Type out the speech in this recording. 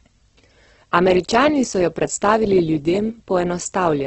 Američani so jo predstavili ljudem poenostavljeno.